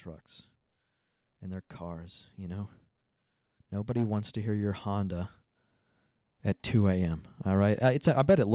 trucks and their cars, you know? Nobody wants to hear your Honda at 2 a.m. All right. Uh, it's a, I bet it